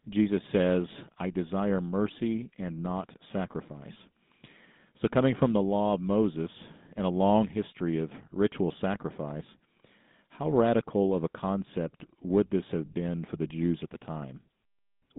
Jesus says, I desire mercy and not sacrifice. So, coming from the law of Moses and a long history of ritual sacrifice, how radical of a concept would this have been for the Jews at the time?